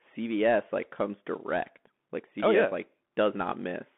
CBS, like, comes direct. Like, CBS, oh, yeah. like, does not miss.